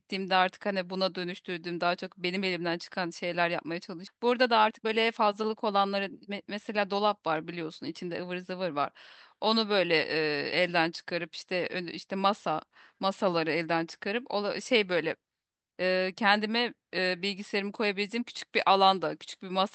gittiğimde artık hani buna dönüştürdüğüm daha çok benim elimden çıkan şeyler yapmaya çalışacağım. Burada da artık böyle fazlalık olanları me- mesela dolap var biliyorsun içinde ıvır zıvır var. Onu böyle e, elden çıkarıp işte ön- işte masa masaları elden çıkarıp ola- şey böyle e, kendime e, bilgisayarımı koyabileceğim küçük bir alanda, küçük bir masa